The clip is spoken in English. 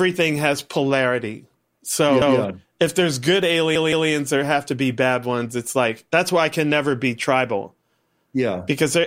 everything has polarity. So yeah. if there's good aliens, there have to be bad ones. It's like that's why I can never be tribal. Yeah, because